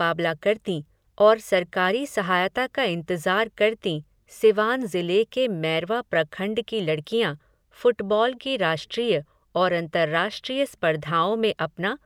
मुक़ाबला करतीं, और सरकारी सहायता का इंतज़ार करतीं, सिवान ज़िले के मैरवा प्रखंड की लड़कियां, फ़ुटबॉल की राष्ट्रीय, और अंतरराष्ट्रीय स्पर्धाओं में अपना